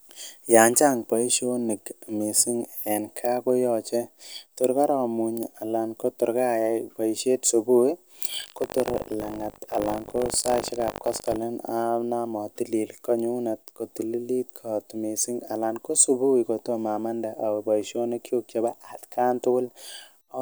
Yan chang' boishonik mising' eng' kaa koyoche tor karamuny alan ko tor kayai boishet subuhi kotor lang'at alan ko saishekab koskoling' anaam atilil konyunet kotililit kot mising' alan ko subuhi kotomo amande awe boishonik chu chebo atkan tugul